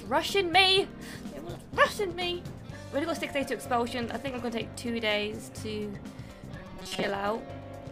rushing me! Everyone's rushing me! We have only got six days to expulsion. I think I'm going to take two days to chill out.